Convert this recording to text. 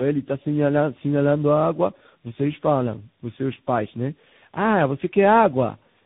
ele está sinalando, sinalando a água, vocês falam, vocês pais, né? Ah, você quer água?